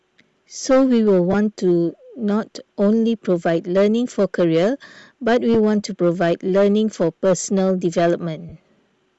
so we will want to not only provide learning for career but we want to provide learning for personal development